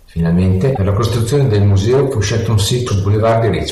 Finalmente, per la costruzione del museo fu scelto un sito sul Boulevard di